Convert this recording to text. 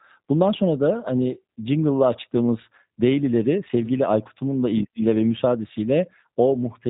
Bundan sonra da hani jingle'la açtığımız daily'leri sevgili Aykut'umun da izniyle ve müsaadesiyle o